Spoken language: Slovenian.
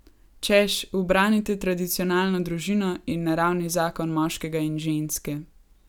Češ, ubranite tradicionalno družino in naravni zakon moškega in ženske.